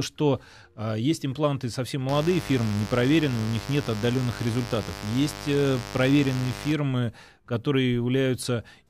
что э, есть импланты совсем молодые фирмы, непроверенные, у них нет отдаленных результатов. Есть э, проверенные фирмы которые являются